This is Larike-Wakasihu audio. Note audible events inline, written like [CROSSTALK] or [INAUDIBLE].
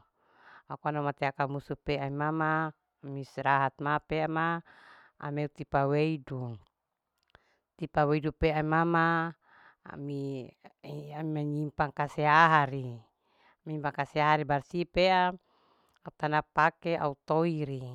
au kuana mateu aka musu pea mama mi istrahat pea mama ame tipa weidu tipa weidu tipa wei mama ami [HESITATION] manyimpang kasi ari. manyimpang kasi ari barsi pea au tana pake au toiri.